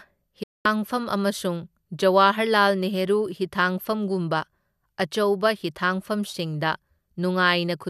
ꯍꯤꯊꯥꯡꯐꯝ ꯑꯃꯁꯨꯡ ꯖꯋꯥꯍꯔꯂꯥꯜ ꯅꯦꯍꯔꯨ ꯍꯤꯊꯥꯡꯐꯝꯒꯨꯝꯕ ꯑꯆꯧꯕ ꯍꯤꯊꯥꯡꯐꯝꯁꯤꯡꯗ ꯅꯨꯉꯥꯏꯅ